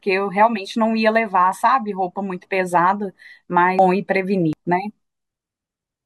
eu realmente não ia levar, sabe, roupa muito pesada, mas bom ir prevenido, né?